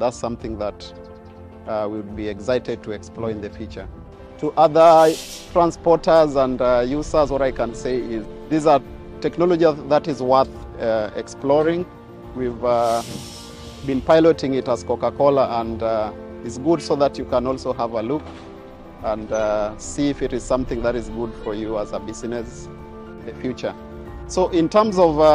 that's something that uh, we would be excited to explore in the future. To other transporters and uh, users, what I can say is these are technology that is worth uh, exploring. We've uh, been piloting it as Coca-Cola and is good so that you can also have a look and uh, see if it is something that is good for you as a business in the future. So in terms of uh,